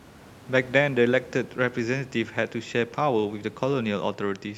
back then the elected representative had to share power with the colonial authorities